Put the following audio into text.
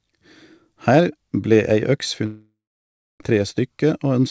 Her ble ei øks trestykke og en